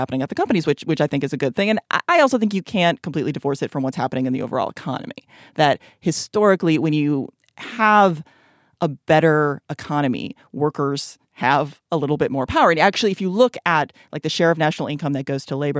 happening at the companies, which which I think is a good thing. And I also think you can't completely divorce it from what's happening in the overall economy. That historically, when you have a better economy, workers have a little bit more power. And actually, if you look at like the share of national income that goes to labor,